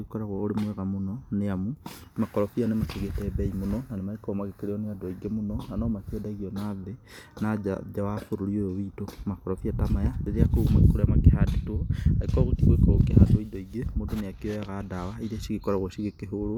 nĩũgĩkoragwo ũrĩ mwega mũno, nĩamu makorobia nĩmakĩgĩte mbei mũno na nĩmagĩkoragwo makĩrĩo nĩ andũ aingĩ mũno, na nomakĩendagio na thĩ na nja atĩ wa bũrũri ũyũ witũ, makorobia ta maya rĩrĩa kũu kũrĩa makĩhandĩtwo angĩkorwo gũtigũkorwo gũkĩhandwo indo ingĩ, mũndũ nĩakĩoyaga dawa iria cigĩkoragwo cigĩkĩhũrwo